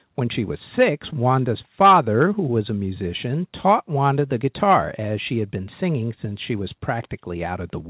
When she was six, Wanda's father, who was a musician, taught Wanda the guitar as she had been singing since she was practically out of the